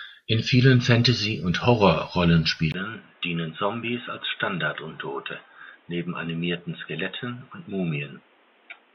In vielen Fantasy- und Horror-Rollenspielen dienen Zombies als „Standard-Untote“, neben animierten Skeletten und Mumien.